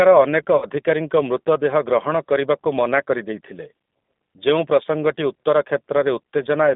ଅନେକ ଅଧିକାରୀଙ୍କ ମୃତଦେହ ଗ୍ରହଣ କରିବାକୁ ମନା କରିଦେଇଥିଲେ, ଯେଉଁ ପ୍ରସଙ୍ଗଟି ଉତ୍ତର କ୍ଷେତ୍ରରେ ଉତ୍ତେଜନା